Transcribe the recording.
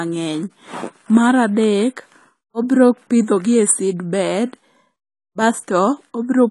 mang'eny. Mar adek, obiro pidho gi e seedbed basto, obro